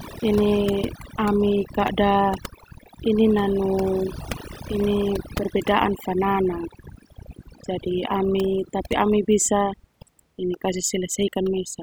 Ami kada ini nanu perbedaan fananak jadi ami tapi ami bisa kasih selesaikan mesa.